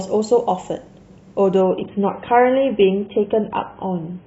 also offered although it's not currently being taken up on